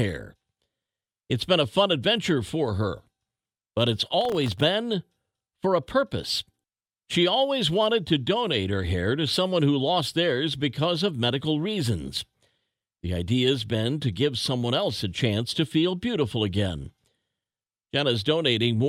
hair. It's been a fun adventure for her, but it's always been for a purpose. She always wanted to donate her hair to someone who lost theirs because of medical reasons. The idea has been to give someone else a chance to feel beautiful again. Jenna's donating